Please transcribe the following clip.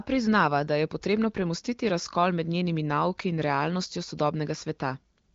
priznava, da je potrebno premostiti razkol med njenimi nauki in realnostjo sodobnega sveta.